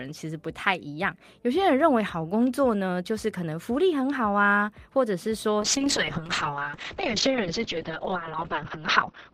人其实不太一样。有些人认为好工作呢，就是可能福利很好啊，或者是说薪水很好啊。那有些人是觉得哇，老板很好，